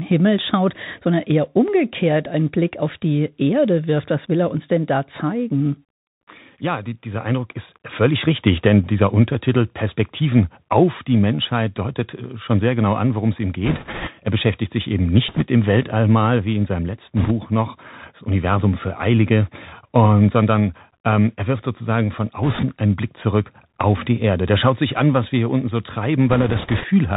Himmel schaut, sondern eher umgekehrt einen Blick auf die Erde wirft. Was will er uns denn da zeigen? Ja, die, dieser Eindruck ist völlig richtig, denn dieser Untertitel Perspektiven auf die Menschheit deutet äh, schon sehr genau an, worum es ihm geht. Er beschäftigt sich eben nicht mit dem Weltall mal, wie in seinem letzten Buch noch, das Universum für Eilige, und, sondern ähm, er wirft sozusagen von außen einen Blick zurück auf die Erde. Der schaut sich an, was wir hier unten so treiben, weil er das Gefühl